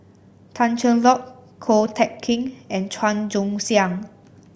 Tan Cheng Lock Ko Teck Kin and Chua Joon Siang